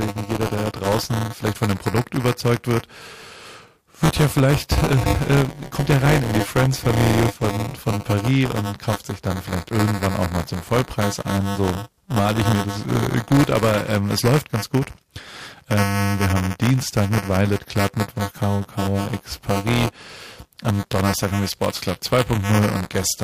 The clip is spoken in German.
Deswegen jeder, der da draußen vielleicht von dem Produkt überzeugt wird, wird ja vielleicht, äh, äh, kommt ja rein in die Friends-Familie von, von Paris und kauft sich dann vielleicht irgendwann auch mal zum Vollpreis ein. So male ich mir das äh, gut, aber ähm, es läuft ganz gut. Ähm, wir haben Dienstag mit Violet Club, Mittwoch Karo Kauer Ex Paris. Am Donnerstag haben wir Sports Club 2.0 und gestern